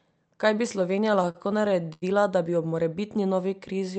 Kaj bi Slovenija lahko naredila, da bi jo ob morebitni novi krizi